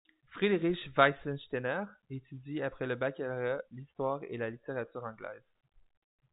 Friedrich Weisseinsteiner étudie après le baccalauréat l'histoire et la littérature anglaise.